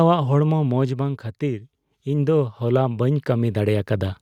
ᱦᱚᱲᱢᱚ ᱢᱚᱡ ᱵᱟᱝ ᱠᱷᱟᱹᱛᱤᱨ ᱤᱧ ᱫᱚ ᱦᱚᱞᱟ ᱵᱟᱹᱧ ᱠᱟᱹᱢᱤ ᱫᱟᱲᱮ ᱟᱠᱟᱫᱟ ᱾